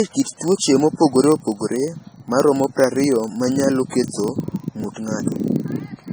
kit tuoche mopogore opogore maromo 20 ma nyalo ketho ng’ut ng’ato.